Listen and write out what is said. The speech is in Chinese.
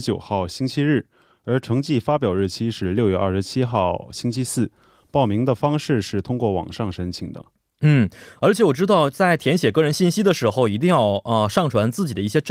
九号星期日，而成绩发表日期是六月二十七号星期四。报名的方式是通过网上申请的。嗯，而且我知道，在填写个人信息的时候，一定要呃上传自己的一些